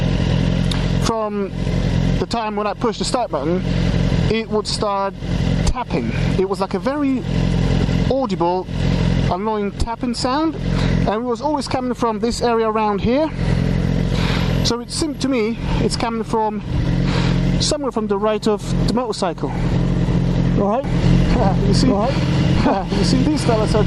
from the time when I pushed the start button, it would start tapping. It was like a very inaudible, annoying tapping sound, and it was always coming from this area around here. So it seemed to me it's coming from somewhere from the right of the motorcycle. All right, you see, these fellas are